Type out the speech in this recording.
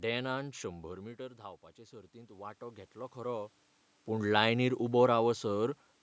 डॅनान शंबर मीटर धांवपाचे सर्तींत वांटो घेतलो खरो, पूण लायनीर उबो रावसर